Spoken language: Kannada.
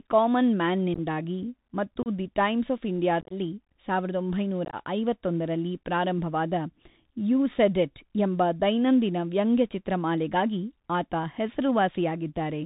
ಕಾಮನ್ ಮ್ಯಾನ್‌ನಿಂದಾಗಿ ಮತ್ತು ದಿ ಟೈಮ್ಸ್ ಆಫ್ ಇಂಡಿಯಾದಲ್ಲಿ ಸಾವಿರದ ಒಂಬೈನೂರ ಐವತ್ತೊಂದರಲ್ಲಿ ಪ್ರಾರಂಭವಾದ ಯೂ ಸೆಡ್‌ ಇಟ್‌ ಎಂಬ ದೈನಂದಿನ ವ್ಯಂಗ್ಯಚಿತ್ರಮಾಲೆಗಾಗಿ ಆತ ಹೆಸರುವಾಸಿಯಾಗಿದ್ದಾರೆ.